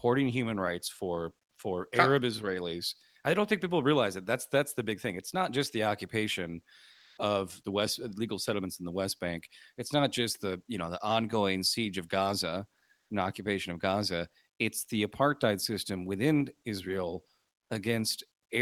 human rights for for Arab Israelis? I don't think people realize it. that's that's the big thing. It's not just the occupation of the West uh, legal settlements in the West Bank. It's not just the you know the ongoing siege of Gaza and occupation of Gaza. It's the apartheid system within Israel against